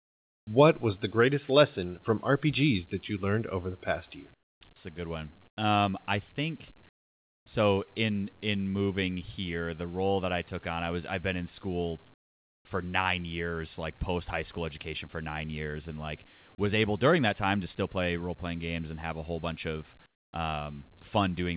What was the greatest lesson from RPGs that you learned over the past year? It's a good one. Um, I think so. In in moving here, the role that I took on, I was I've been in school for nine years, like post high school education for nine years, and like was able during that time to still play role playing games and have a whole bunch of um, fun doing